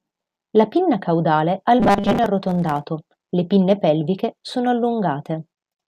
La pinna caudale ha il margine arrotondato, le pinne pelviche sono allungate.